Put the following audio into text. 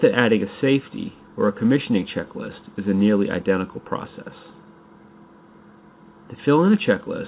that adding a safety or a commissioning checklist is a nearly identical process. To fill in a checklist,